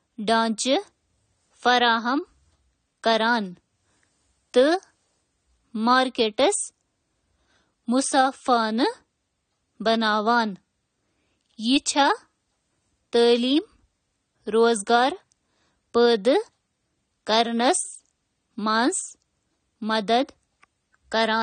تہِ یقینی بناونٕچ